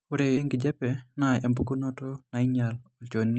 Ore enkijiape naa empukunoto nainyial olchoni.